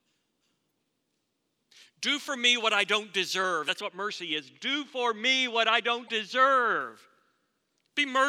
Do for me what I don't deserve. That's what mercy is. Do for me what I don't deserve. Be